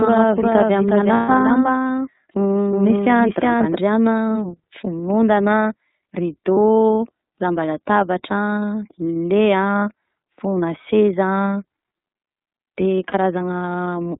akora vita avy aminà lamba: misy a ny drapm-pandriagna, fonon'ondana, rideau, lamba latabatra an, ny leha, fognona seza an, de karazagna mou-